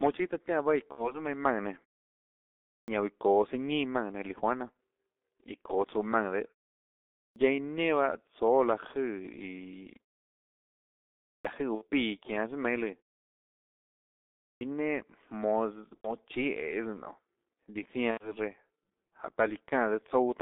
Monå chíâ taã tiánã bahâ iã meinhâ maùnã nenã ñanã oå iã çoå tsùà ñinà jmaùnã nenã lùã juanhà jnanà iã çoå tsouã maùnã dehâ guiaâ iã nenà bahâ tsóâ láhå jønè ii láhå jøè píã iã çianå tsùà mienhâ lùã iã nenà monå tsøã sss chíâ ææês tsøã nionê líã tsøã reã jáhå taã líã çáâs tsouâ